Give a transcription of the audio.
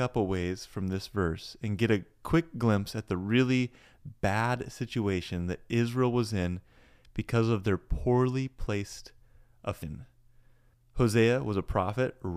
up a ways from this verse and get a quick glimpse at the really bad situation that Israel was in because of their poorly placed affection. Hosea was a prophet